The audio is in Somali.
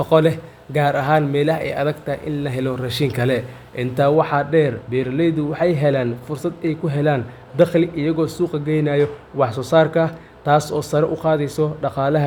nafaaqo leh gaar ahaan meelaha ey adagtahay inii lahelo rashiin kale intaa waxa dheer beraleydu waxey helaan fursad ey ku heelan daqli ayago suuqa Geynaayo wax sosarka taas oo sara u qadeyso dhaqalaha